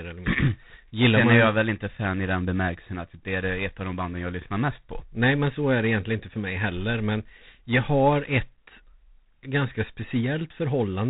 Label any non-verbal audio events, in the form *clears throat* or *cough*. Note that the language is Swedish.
eller mindre. *clears throat* Gillar Sen man... är jag väl inte fan i den bemärkelsen att det är ett av de banden jag lyssnar mest på. Nej, men så är det egentligen inte för mig heller, men jag har ett ganska speciellt förhållande